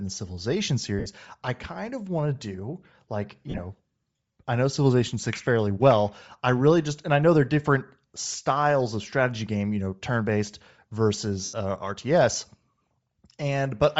in the Civilization series, I kind of want to do like, you know, I know Civilization 6 fairly well. I really just, and I know they're different styles of strategy game, you know, turn based versus uh, RTS. And, but I